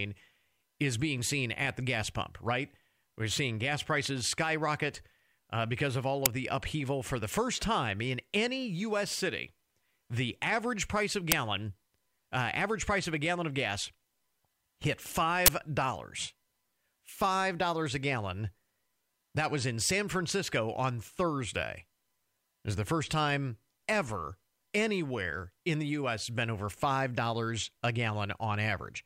is being seen at the gas pump, right? We're seeing gas prices skyrocket uh, because of all of the upheaval. For the first time in any U.S. city, the average price of gallon, uh, average price of a gallon of gas, hit five dollars, five dollars a gallon. That was in San Francisco on Thursday. It was the first time ever anywhere in the U.S. has been over $5 a gallon on average.